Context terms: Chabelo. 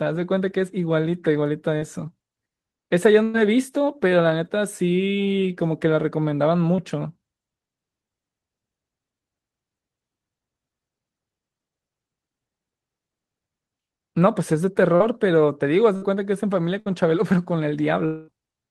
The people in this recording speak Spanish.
haz de cuenta que es igualito, igualito a eso. Esa yo no la he visto, pero la neta sí como que la recomendaban mucho. No, pues es de terror, pero te digo, haz de cuenta que es en familia con Chabelo, pero con el diablo.